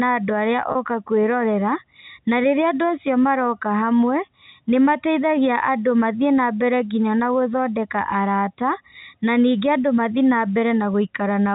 na andũ arĩa oka kwĩrorera, na rĩrĩa andũ acio maroka hamwe, nĩmateithagia andũ mathiĩ nambere nginya na gũthondeka arata, na ningĩ andũ mathiĩ nambere na gũikara na